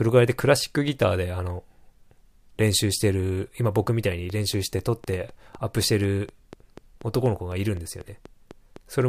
れぐらいでクラシックギターで、あの、練習してる、今僕みたいに練習して撮ってアップしてる男の子がいるんですよね。それ